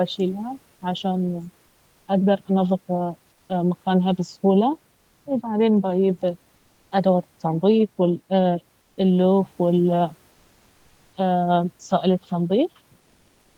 بشيلها عشان اقدر انظف مكانها بسهولة بعدين بييب أداة التنظيف واللوف وسائل التنظيف